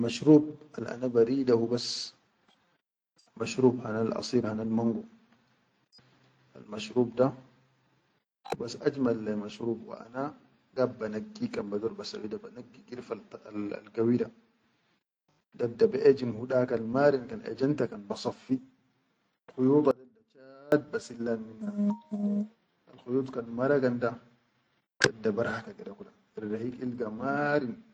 mashrub al ana barida hubas, mashrub hanal asir hanal mango, al mashrub da hubas aji malan wa mashrub wa ana gaid ba naggi kan bador ba sawwi ba naggi gilfar al gawi da dadda be ejin hu dakal marin kan ejenta kan ba saffi, huyuda ba silan minna. Al huyud kan maragan da dadda ba rahaka kade kula arrahik ilga maarin.